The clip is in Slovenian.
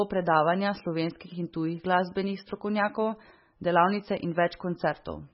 predavanja slovenskih in tujih glasbenih strokovnjakov, delavnice in več koncertov.